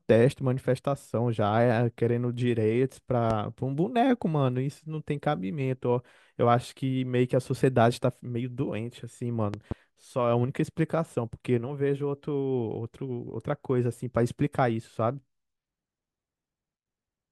protesto, manifestação já, é, querendo direitos para um boneco, mano. Isso não tem cabimento, ó. Eu acho que meio que a sociedade tá meio doente assim, mano. Só é a única explicação, porque não vejo outro, outro, outra coisa assim para explicar isso, sabe?